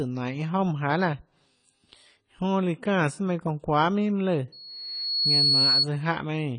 tùhå nainhå iâ jouà manã jahà laã jonã lùã çánã sùà meinhâ çounã çuahà mønâ lùã ñanã jnanhå tsøã jáhã meinhà